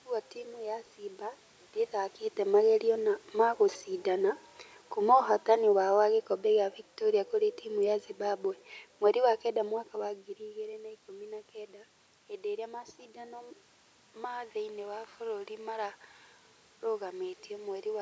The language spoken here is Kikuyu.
ũguo timũ ya simba ndĩthakĩte magerio ma gũshidana kuuma ũhotani wao wa gĩkobe gĩa victoria kũrĩ timũ ya Zimbabwe. Mweri wa kenda mwaka wa ngiri igĩrĩ na ikũmi na kenda hĩndĩ ĩrĩa mashĩdano ma thĩinĩ wa bũrũri mararũgamĩtio mweri wa